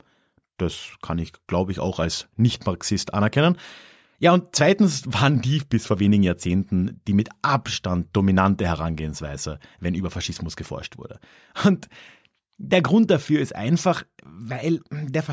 Das kann ich, glaube ich, auch als Nicht-Marxist anerkennen. Ja, und zweitens waren die bis vor wenigen Jahrzehnten die mit Abstand dominante Herangehensweise, wenn über Faschismus geforscht wurde. Und der Grund dafür ist einfach, weil der